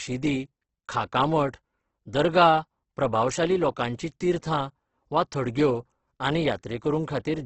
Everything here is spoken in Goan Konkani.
मशिदी, खांका मठ, दरगाह प्रभावशाली लोकांचीं तीर्थां वा थडग्यो आनी यात्रेकरुंखातीर